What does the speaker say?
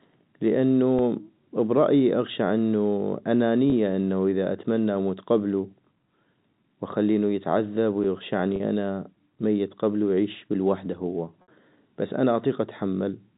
- لانو برأيي اغشع انو انانية انو اذا اتمنى اموت قبلو واخلينو يتعذب ويغشعني أنا ميت قبلو ويعيش بالوحدة هو - بس أنا اطيق أتحمل